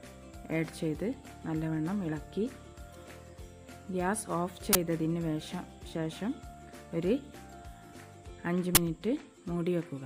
add ചെയ്ത് നല്ലവണ്ണം ഇളക്കി ഗ്യാസ് ഓഫ് ചെയ്തതിന് ശേഷം ശേഷം ഒരു അഞ്ച് മിനിറ്റ് മൂടി വെക്കുക